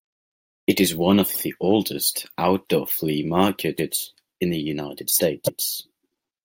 It is one of the oldest outdoor flea markets in the United States.